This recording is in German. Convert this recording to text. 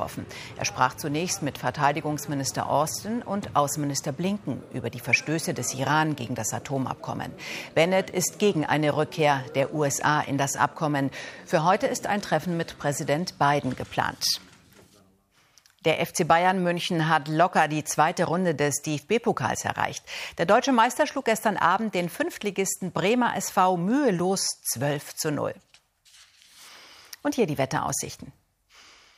Er sprach zunächst mit Verteidigungsminister Austin und Außenminister Blinken über die Verstöße des Iran gegen das Atomabkommen. Bennett ist gegen eine Rückkehr der USA in das Abkommen. Für heute ist ein Treffen mit Präsident Biden geplant. Der FC Bayern München hat locker die zweite Runde des DFB-Pokals erreicht. Der deutsche Meister schlug gestern Abend den Fünftligisten Bremer SV mühelos 12 zu 0. Und hier die Wetteraussichten.